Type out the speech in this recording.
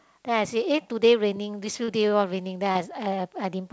then I see eh today raining these few day all raining then I I I didn't